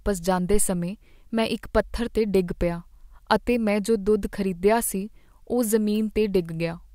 ਵਾਪਿਸ ਜਾਂਦੇ ਸਮੇਂ, ਮੈਂ ਇੱਕ ਪੱਥਰ 'ਤੇ ਡਿੱਗ ਪਿਆ, ਅਤੇ ਮੈਂ ਜੋ ਦੁੱਧ ਖ਼ਰੀਦਿਆ ਸੀ ਉਹ ਜ਼ਮੀਨ 'ਤੇ ਡਿੱਗ ਗਿਆ।